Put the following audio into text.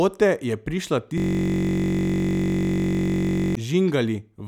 Pote je prišla žingali